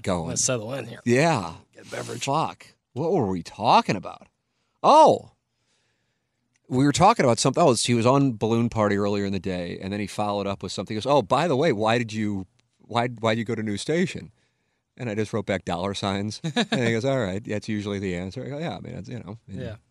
going? Let's settle in here. Yeah. Get beverage. Fuck. What were we talking about? Oh. We were talking about something else. Oh, he was on Balloon Party earlier in the day, and then he followed up with something. He goes, "Oh, by the way, why did you, why, why did you go to New Station?" And I just wrote back dollar signs. and he goes, "All right, that's usually the answer." I go, "Yeah, I mean, it's you know, yeah,